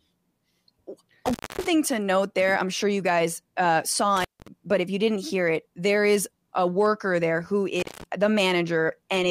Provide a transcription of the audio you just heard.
thing to note there, I'm sure you guys uh, saw but if you didn't mm-hmm. hear it, there is a worker there who is the manager and